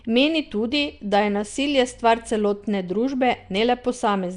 Meni tudi, da je nasilje stvar celotne družbe, ne le posameznika.